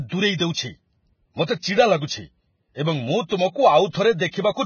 ଦୂରେଇ ଦେଉଛି। ମୋତେ ଚିଡ଼ା ଲାଗୁଛି, ଏବଂ ମୁଁ ତୁମକୁ ଆଉଥରେ ଦେଖିବାକୁ